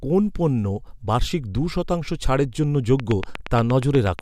কোন পণ্য বার্ষিক দু’শতাংশ ছাড়ের জন্য যোগ্য, তা নজরে রাখুন।